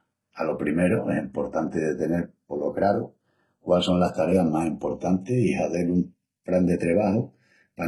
Alo primeru es emportanti de tenel polo craru quál son las tareas más emportantis i hazel un pran de trebaju pa